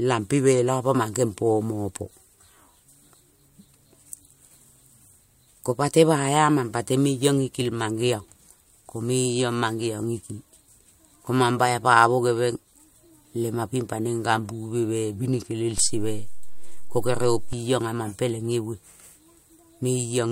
iampemee lopa mang kengiongping kempomopoa. Kopa tema eamang. Kopa teme iong ikel mageiong ko meiong mangeiong. Mambaipa boge meng lema pipaneng gambume, binikel see ko kere oping amang peleng ewe, meiong